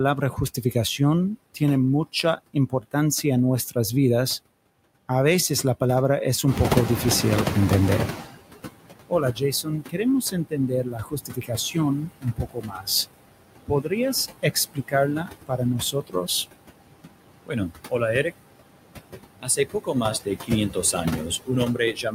palabra justificación tiene mucha importancia en nuestras vidas, a veces la palabra es un poco difícil entender. Hola Jason, queremos entender la justificación un poco más. ¿Podrías explicarla para nosotros? Bueno, hola Eric, Hace poco más de 500 años, un hombre llamado